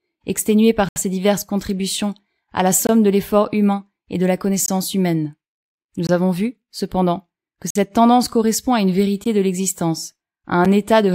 exténuée par ses diverses contributions à la somme de l'effort humain et de la connaissance humaine. Nous avons vu, cependant, que cette tendance correspond à une vérité de l'existence, à un état de